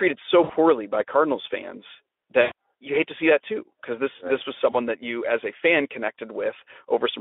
treated so poorly by Cardinals fans that you hate to see that too because this right. this was someone that you as a fan connected with over some